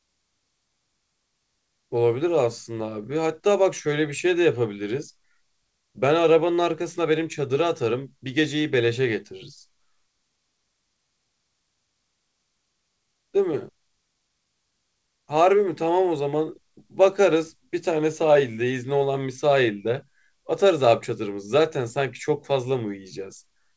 Olabilir aslında abi. Hatta bak şöyle bir şey de yapabiliriz. Ben arabanın arkasına benim çadırı atarım. Bir geceyi beleşe getiririz. Değil mi? Harbi mi? Tamam o zaman. Bakarız bir tane sahilde, izni olan bir sahilde. Atarız abi çadırımızı. Zaten sanki çok fazla mı yiyeceğiz?